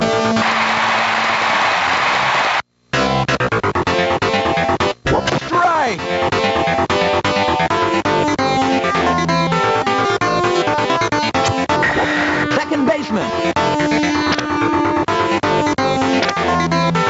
punishment.